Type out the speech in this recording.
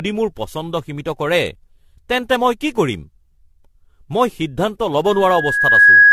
যদি মোৰ পচন্দ সীমিত কৰে তেন্তে মই কি কৰিম? মই সিদ্ধান্ত ল'ব নোৱৰা অৱস্থাত আছো